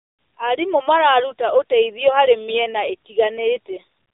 Arimũ mararuta ũteithio harĩ mĩena ĩtiganĩte.